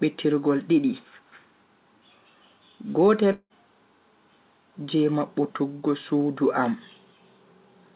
mabbitirgol didi, gotel je mabbutuggo sudu am